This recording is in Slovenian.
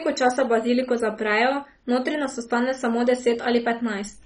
časa baziliko zaprejo, notri nas ostane samo deset ali petnajst.